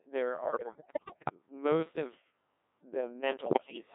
there are most of the mental piece